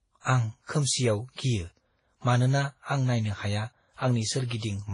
आं खोमसिआव गियो मानोना आं नायनो हाया आंनि सोरगिदिं